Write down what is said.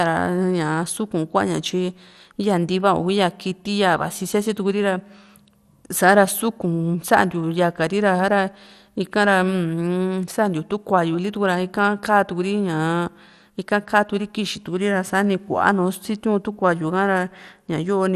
yaa´ra suku kuaña tyi íya ntiva´u íya kiti vasi siasituku ri ra sa´ra sukun santiu yaka ri ra sa´ra ika ra u-m santiu tu kuayuli ra ika katukuri ñaa ika turi kixiri ra sáni kuanú sitiu´n tu kuayu ha ra ñayoo ni